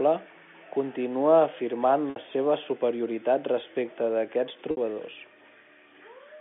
continua afirmant la seva superioritat respecte d'aquests trobadors.